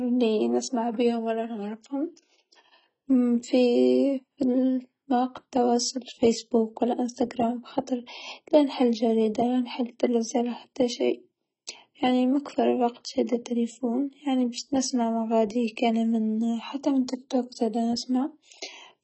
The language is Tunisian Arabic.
لنسمع بيهم ولا نعرفهم في فالمواقع التواصل فايسبوك و لا أنستغرام خاطر لا نحل جريده لا نحل تلفزه لا شيء، يعني مو في كل وقت شاده التيليفون يعني باش نسمع من غاديك كان حتى من تيكتوك زادا نسمع